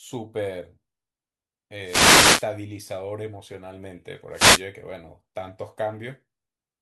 súper eh, estabilizador emocionalmente, por aquello de que, bueno, tantos cambios,